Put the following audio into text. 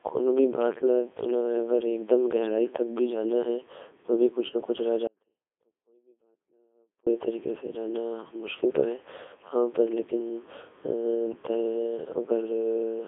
अगर कोई भी बात ला कतनो जान लेबे ना। ओकरो बाद कुछ न कुछ बचिये जाहि ते कुछो कर ले कितनो जान जा। लेकिन कुछ एक